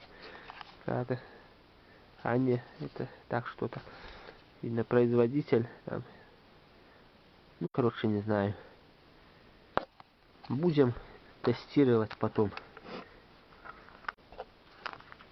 Надо. А не, это так что-то видно, производитель, там, ну, короче, не знаю. Будем тестировать потом.